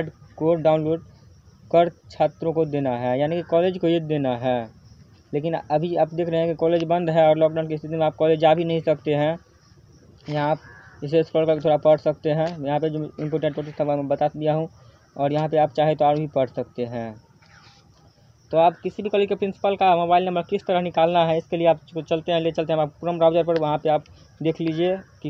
को डाउनलोड कर छात्रों को देना है यानी कि कॉलेज को ये देना है लेकिन अभी आप देख रहे हैं कि कॉलेज बंद है और लॉकडाउन की स्थिति में आप कॉलेज जा भी नहीं सकते हैं यहाँ आप इसे स्क्रॉल करके थोड़ा पढ़ सकते हैं यहाँ पे जो इम्पोर्टेंट टॉपिक था मैं बता दिया हूँ और यहाँ पे आप चाहे तो और भी पढ़ सकते हैं तो आप किसी भी कॉलेज के प्रिंसिपल का मोबाइल नंबर किस तरह निकालना है इसके लिए आप चलते हैं ले चलते हैं आप क्रोम ब्राउजर पर वहाँ पर आप देख लीजिए कि